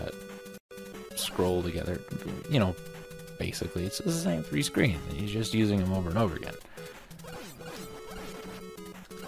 of scroll together. You know, basically, it's the same three screens. You're just using them over and over again.